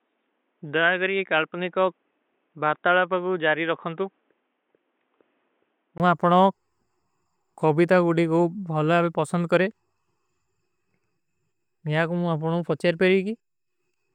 ଦ୍ରାଗରୀ କାଲ୍ପନୀ କା ବାର୍ଥାଲା ପର ଜାରୀ ରଖନତୁ, ମୁଝେ ଆପନା ଖଵିତା ଉଡୀ ଗୋଈ ବହୁତ ବହୁତ ବହୁତ ପସଂଦ କରେଂ। ଯହାଁ କୋ ମୁଝେ ଆପନା ପଚ୍ଚେର ପେରୀ କୀ।